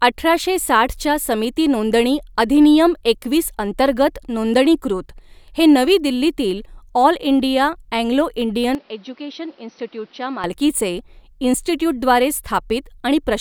अठराशे साठच्या समिती नोंदणी अधिनियम एकवीस अंतर्गत नोंदणीकृत हे नवी दिल्लीतील All India Anglo Indian Education इन्स्टिट्यूटच्या मालकीचे, इन्स्टिट्यूटद्वारे स्थापित आणि